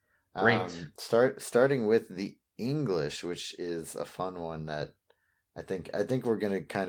Great. Um, start starting with the English, which is a fun one that I think I think we're gonna kind